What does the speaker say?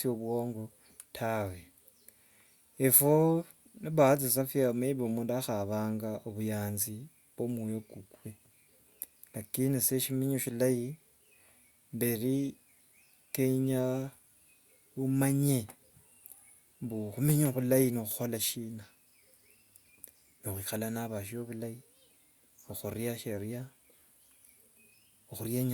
bwongo, tawe! Ebhio ni baadhi ya maybe mundu akhabanga obuyanzi mu- mwoyo kukwe. Lakini shimenyi shilayi mberi kenya omanye okhumenya bhulai, ni okhukhola shina, okhwikhala na abasio bhulai, okhuria sheria, okhuria